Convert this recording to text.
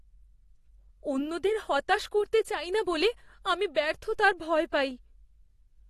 অন্যদের হতাশ করতে চাই না বলে আমি ব্যর্থতার ভয় পাই।